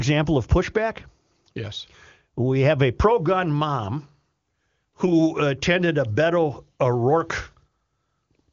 example of pushback? Yes. We have a pro gun mom who attended a Beto O'Rourke